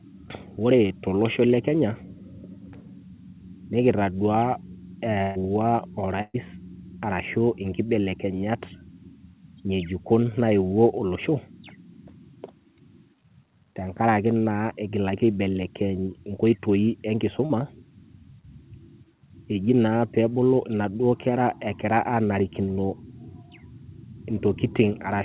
Ore tolosho le kenya nikitaduaa eyawua orais arashu nkibelekenyat ngejuko naetwo olosho tenkaraki naa igilaki naa aibelekenya inkoitoi enkisuma eji naa pebulu inaduo kera egira anarikino ntokitin